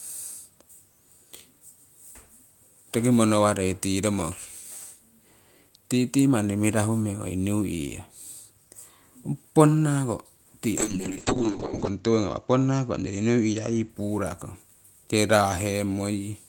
roki monowarei tii romoki titi manni mirahu meng oii niu year ponnako tii ongyori toku nokongkong tiwo ngawah, ponnako ongyori niu year yii puurakong raa'hemmo yii.